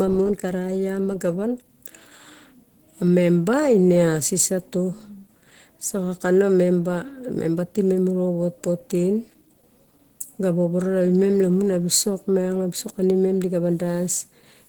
mon ka ra yar m ga van, member ere a sisa tu, saiga a no e member, member temem muro vot fotin ga vovoro ravim lamon a visok mink, a visok anime d ga vandoo